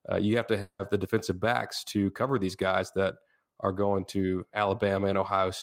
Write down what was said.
Uh, you have to have the defensive backs to cover these guys that are going to Alabama and Ohio